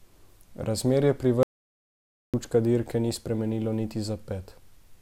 Razmerje pri zaključka dirke ni spremenilo niti za ped.